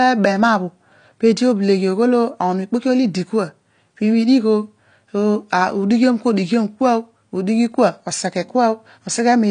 onu ikpo olo idi kuai pa ibha idigh oh. mdighom kua. oseghe. oseghe